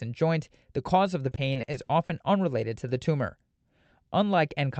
joint, the cause of the pain is often unrelated to the tumor. Unlike